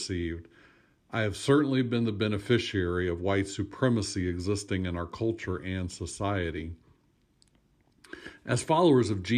received. I have certainly been the beneficiary of white supremacy existing in our culture and society. As followers of